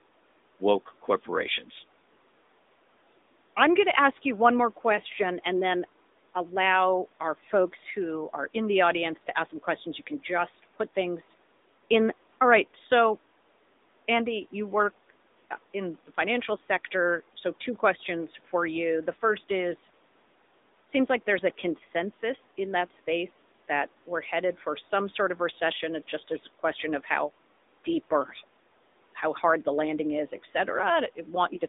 woke corporations. I'm going to ask you one more question and then allow our folks who are in the audience to ask some questions. You can just put things in. All right. So, Andy, you work uh, in the financial sector. So, two questions for you. The first is seems like there's a consensus in that space that we're headed for some sort of recession. It just as a question of how deep or how hard the landing is, et cetera. I want you to